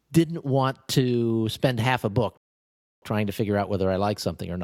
didn't want to spend half a book trying to figure out whether I like something or